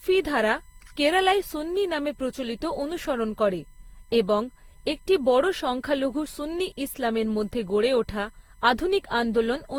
শাফিঈধারা কেরালায় সুন্নি নামে প্রচলিত অনুসরণ করে এবং একটি বড় সংখ্যালঘু সুন্নি ইসলামের মধ্যে গড়ে ওঠা আধুনিক আন্দোলন